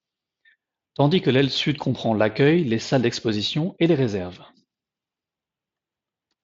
Tandis que l'aile sud comprend l'accueil, les salles d'exposition et les réserves.